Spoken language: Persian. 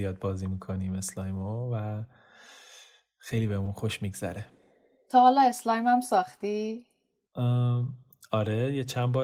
زیاد بازی میکنیم اسلایمو و خیلی بهمون خوش میگذره تا حالا اسلایم هم ساختی؟ آره یه چند بار